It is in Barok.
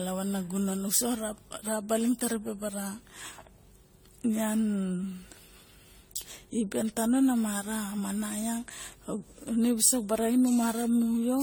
lavana gunon uso ra baling ta ribe bara nian iben tano na mara mana yak ne visok bara xain di mara mu yo